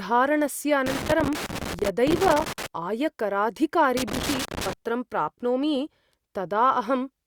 करनिर्धारणस्य अनन्तरं यदैव आयकराधिकारिभिः पत्रं प्राप्नोमि तदा अहं